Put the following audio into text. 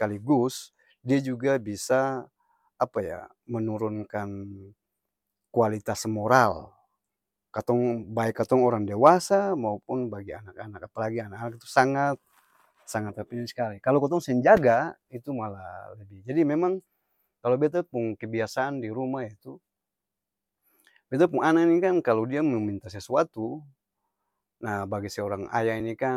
sekaligus dia juga bisa apa ya? Menurunkan kualitas moral, katong bae katong orang dewasa, maupun bagi anak-anak apalagi anak-anak tu sangat sangat-apa ni s'kali, kalo katong seng jaga itu malah lebih jadi memang, kalo beta pung kebiasaan di ruma itu, beta pung ana ni kan kalo dia mo minta sesuatu, naa bage seorang ayah ni